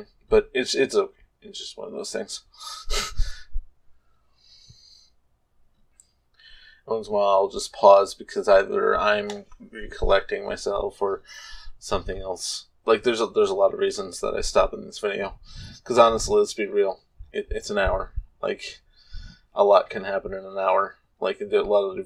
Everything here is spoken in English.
but it's it's okay. It's just one of those things. Once in a while, I'll just pause because either I'm recollecting myself or something else like there's a, there's a lot of reasons that I stop in this video, because honestly, let's be real, it, it's an hour. Like a lot can happen in an hour. Like a lot of